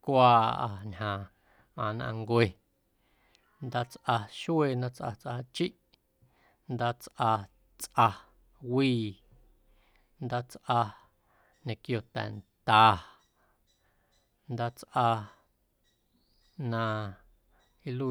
quicwaaꞌâ ñjaaⁿ mꞌaⁿ nnꞌaⁿncue ndaatsꞌa xuee ndaatsꞌa tsꞌaachiꞌ, ndaatsꞌa tsꞌawii, ndaatsꞌa ñequio tanda, ndaatsꞌa na nluii